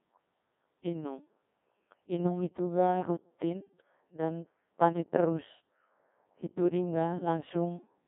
inung, inung hitu ga rutin dan pande terus hitu ding ga langsung